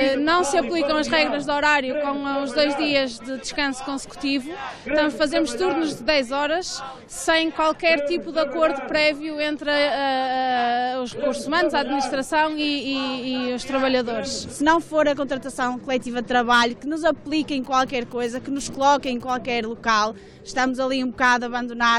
não se aplicam as regras de horário com os dois dias de descanso consecutivo, então fazemos turnos de 10 horas sem qualquer tipo de acordo prévio prévio entre uh, os recursos humanos, a administração e, e, e, os trabalhadores. Se não for a contratação coletiva de trabalho, que nos apliquem qualquer coisa, que nos coloquem em qualquer local, estamos ali um bocado abandonados,